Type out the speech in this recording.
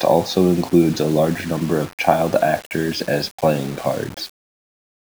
also includes a large number of child actors as playing cards.